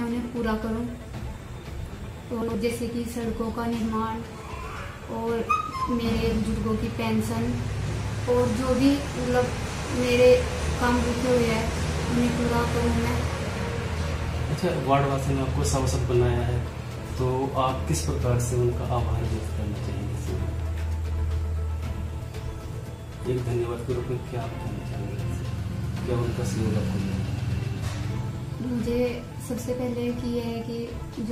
उन्हें पूरा करूँ और जैसे कि सड़कों का निर्माण और मेरे बुजुर्गों की पेंशन और जो भी मतलब मेरे काम रुके हुए हैं उन्हें पूरा करूँ मैं अच्छा वार्डवासी ने आपको सांसद बनाया है तो आप किस प्रकार से उनका आभार व्यक्त करना चाहेंगे एक धन्यवाद के रूप में क्या आप कहना चाहेंगे क्या उनका सहयोग आपको सबसे पहले कि यह है कि